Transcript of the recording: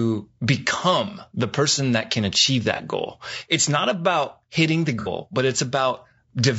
to become the person that can achieve that goal. It's not about hitting the goal, but it's about